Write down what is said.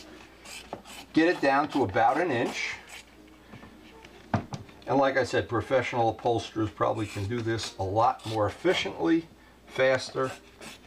get it down to about an inch. And like I said, professional upholsterers probably can do this a lot more efficiently, faster,